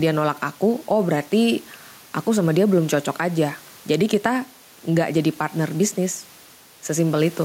dia nolak aku, oh berarti aku sama dia belum cocok aja. Jadi kita nggak jadi partner bisnis, sesimpel itu.